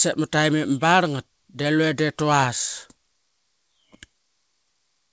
barl ngat de lue dip tuvas